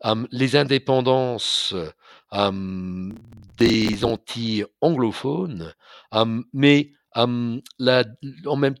les indépendances des Antilles anglophones, mais en même